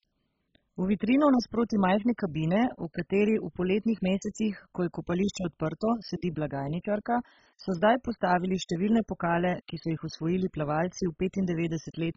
V vitrino nasproti majhne kabine, v kateri v poletnih mesecih, ko je kopališče odprto, sedi blagajničarka, so zdaj postavili številne pokale, ki so jih osvojili plavalci v petindevetdesetletni